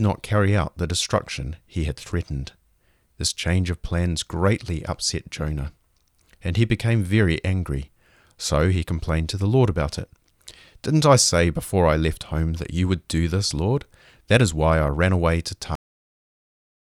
not carry out the destruction he had threatened. This change of plans greatly upset Jonah, and he became very angry. So he complained to the Lord about it. Didn't I say before I left home that you would do this, Lord? That is why I ran away to Tarshish.